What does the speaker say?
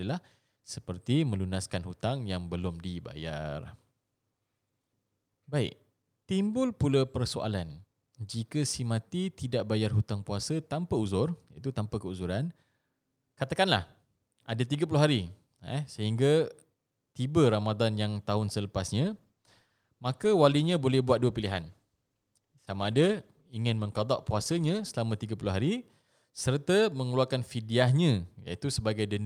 adalah seperti melunaskan hutang yang belum dibayar. Baik, timbul pula persoalan. Jika si mati tidak bayar hutang puasa tanpa uzur, itu tanpa keuzuran, katakanlah ada 30 hari eh sehingga tiba Ramadan yang tahun selepasnya maka walinya boleh buat dua pilihan sama ada ingin mengkadak puasanya selama 30 hari serta mengeluarkan fidyahnya iaitu sebagai denda